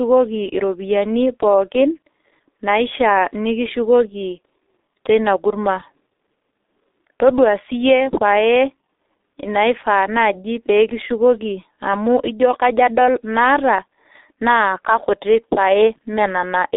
kishukoki iropiyiani pookin naishiaa nikishukoki teina kurma toduaa siiyie pae naifaa naji pee kishukoki amu ijo kajo adol inaata naa kakutik pae mee nena